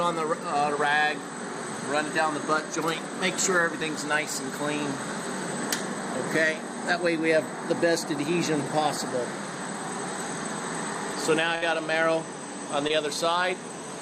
on the uh, rag, run it down the butt joint, make sure everything's nice and clean. Okay, that way we have the best adhesion possible. So now I got a marrow on the other side,